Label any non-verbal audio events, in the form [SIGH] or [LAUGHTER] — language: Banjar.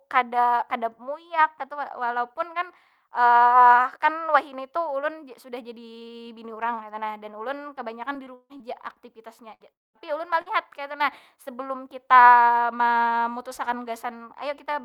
kada- kada muyak kaytu, [HESITATION] walaupun kan [HESITATION] kan wahini tu ulun [HESITATION] sudah jadi bini urang kaytu nah. Dan ulun kabanyakan di rumah ja aktipitasnya. Tapi ulun malihat kaytu nah, sebelum kita mamutus akan gasan, ayo kita